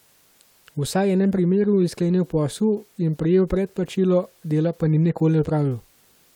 V vsaj enem primeru je sklenil posel in prejel predplačilo, dela pa ni nikoli opravil.